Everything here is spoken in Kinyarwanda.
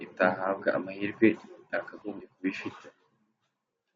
itahabwaga amahirwe yakagombye kuba ifite.